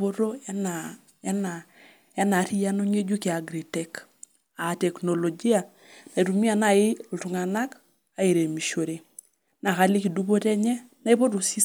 dupoto eena ariyiano ng'ejuk ee agritech aah teknolijia, naitumia nai iltung'anak airemishore. Naa kaliki dupoto eenye, naipotu sii